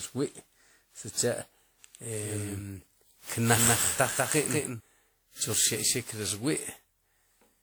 rwi' sicha'em knajtaj qin chu rxe'xik ri rwi'